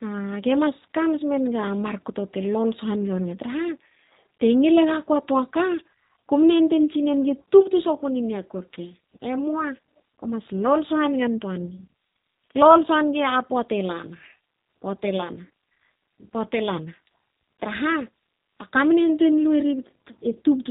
aga e mas kan simenga markto te lolso weri traha te ngil e gaku a toa ka aku mne tsinenge e tubtu soku ni niaku rke e moa komas lolso hangetuan gi, lolso ngi a poata e lana. poata lana, poata lana traha a ka mne yantuein lue ri bte tubtu